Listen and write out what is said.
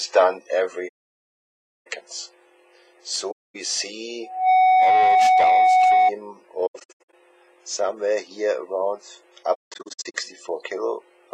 is done every milliseconds. So we see an average downstream of somewhere here around up to 64 kilobits.